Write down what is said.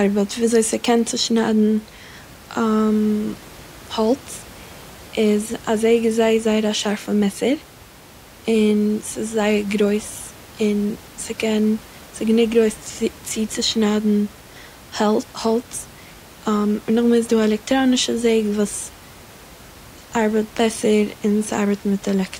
ארבעט, וויזוי ס'קען צושניידן האלץ איז, א זעג איז זייער זייער א שארפע מעסער, און ס'איז זייער גרויס, און ס'קען... ס'גענוג גרויס צו- צו צושניידן העלז- האלץ. א- און נאכדעם איז דא א עלעקטראנישע זעג וואס ארבעט בעסער און ס'ארבעט מיט עלעקטריק.